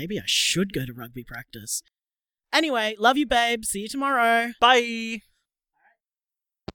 maybe I should go to rugby practice. Anyway, love you, babe. See you tomorrow. Bye.